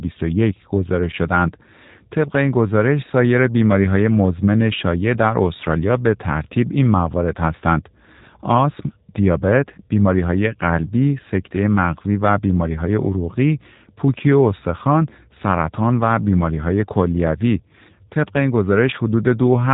گزارش شدند. طبق این گزارش سایر بیماری های مزمن شایع در استرالیا به ترتیب این موارد هستند. آسم، دیابت، بیماری های قلبی، سکته مغزی و بیماری های عروقی، پوکی و استخوان، سرطان و بیماری های کلیوی. طبق این گزارش حدود دو